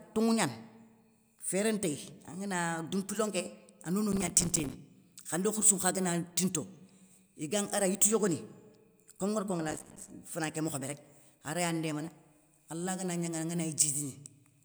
tonŋou ké tonŋwou gnani, féré ntey angana dou mpilo nké ano no gna tinténi, kha ndo khirssou kha gana tinto igan aray yitou yogoni, komi ngari konŋa nda fana ké mokho bé rek araya ndémana alagagnanŋa angana gni djidini